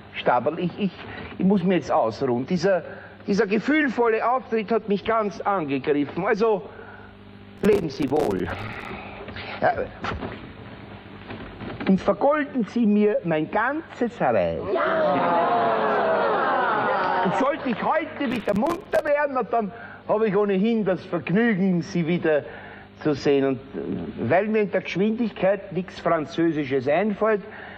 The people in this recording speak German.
Stabel, ich, ich, ich muss mir jetzt ausruhen. Dieser dieser gefühlvolle Auftritt hat mich ganz angegriffen. Also leben Sie wohl. Äh, und vergolden Sie mir mein ganzes Reich. Ja. Und sollte ich heute wieder munter werden, dann habe ich ohnehin das Vergnügen, Sie wieder zu sehen. Und äh, weil mir in der Geschwindigkeit nichts Französisches einfällt,